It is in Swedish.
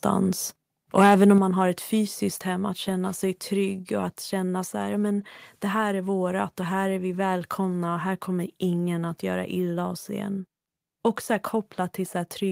någonstans. Och även om man har ett fysiskt hem, att känna sig trygg och att känna så här, men det här är vårat och här är vi välkomna och här kommer ingen att göra illa oss igen. Också här kopplat till så